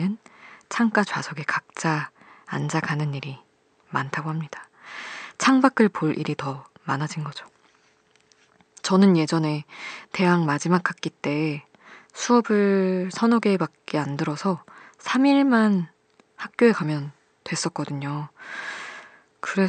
창가 좌석에 각자 앉아 가는 일이 많다고 합니다. 창밖을 볼 일이 더 많아진 거죠. 저는 예전에 대학 마지막 학기 때 수업을 서너 개밖에 안 들어서 3일만 학교에 가면 됐었거든요. 그래서